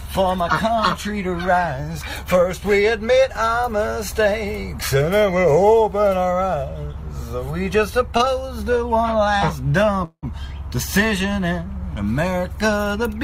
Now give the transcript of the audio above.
for my ah, ah. country to rise. First we admit our mistakes, and then we open our eyes. We just opposed the one last dumb decision in America. The